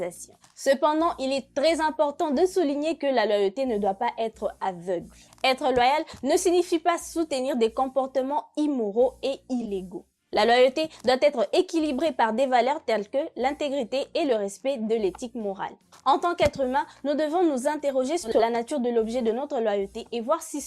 Cependant, il est très important de souligner que la loyauté ne doit pas être aveugle. Être loyal ne signifie pas soutenir des comportements immoraux et illégaux. La loyauté doit être équilibrée par des valeurs telles que l'intégrité et le respect de l'éthique morale. En tant qu'être humain, nous devons nous interroger sur la nature de l'objet de notre loyauté et voir si